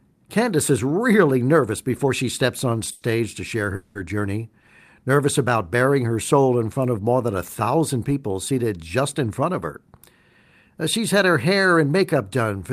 Candace is really nervous before she steps on stage to share her journey, nervous about baring her soul in front of more than a thousand people seated just in front of her. Uh, she's had her hair and makeup done for